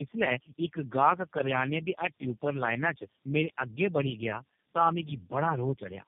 जिसलै इक गाह्क करेआने दी हट्टी उप्पर लाइना च मेरे अग्गें बड़ी गेआ तां मिगी बड़ा रोह्‌ चढ़ेआ ।